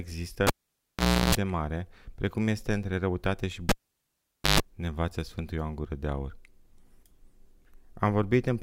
există de mare precum este între răutate și Ne învață Sfântul Ioan Gură de Aur. Am vorbit în